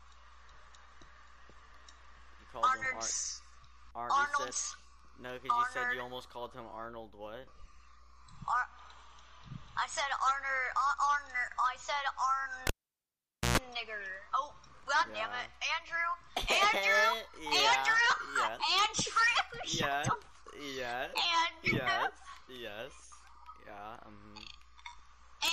called Arnold's, him Ar Ar Arnold. Said, no, because you said you almost called him Arnold what? Ar I said Arnold. Uh, Arnold. I said Arnold Vinegar. Oh, god yeah. damn it, Andrew. Andrew. yeah. Andrew. Yeah. Andrew. Yes. Yes. Andrew. Yes. Yes. Yeah. Um.